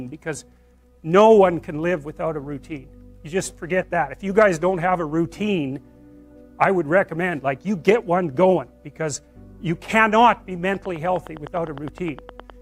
because no one can live without a routine. You just forget that. If you guys don't have a routine, I would recommend, like, you get one going because you cannot be mentally healthy without a routine.